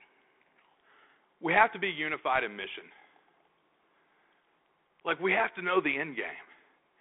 we have to be unified in mission. Like, we have to know the end game.